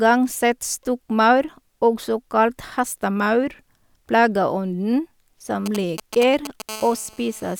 gang sett stokkmaur , også kalt hestemaur, plageånden som liker å spise